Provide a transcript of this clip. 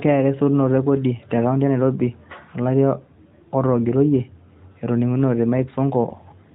KRA esotunoto e kodi te kaonti e Nairobi to lari otogiroyie, etoniningikinote Mike Sonko